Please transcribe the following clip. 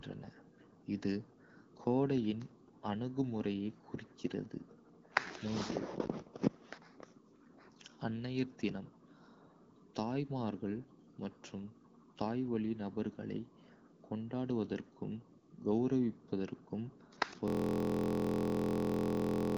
இது கோடையின் அணுகுமுறையைக் குறிக்கிறது. அன்னையர் தினம் தாய்மார்கள் மற்றும் தாய்வழி நபர்களைக் கொண்டாடுவதற்கும் கௌரவிப்பதற்கும்